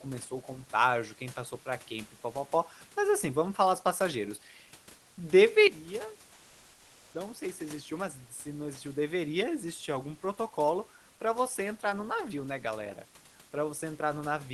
começou o contágio, quem passou para quem, pipopopó, mas assim, vamos falar os passageiros. Deveria, não sei se existiu, mas se não existiu, deveria existir algum protocolo para você entrar no navio, né, galera? Para você entrar no navio